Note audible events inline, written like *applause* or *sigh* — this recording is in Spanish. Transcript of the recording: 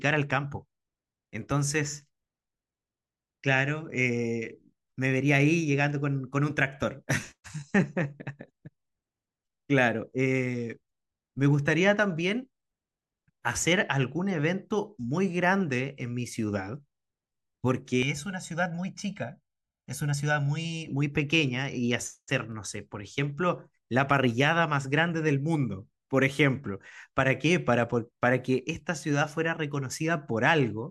al campo. Entonces, claro, eh, me vería ahí llegando con, con un tractor. *laughs* Claro, eh, me gustaría también hacer algún evento muy grande en mi ciudad porque es una ciudad muy chica, es una ciudad muy, muy pequeña y hacer, no sé, por ejemplo, la parrillada más grande del mundo, por ejemplo. ¿Para qué? Para, por- para que esta ciudad fuera reconocida por algo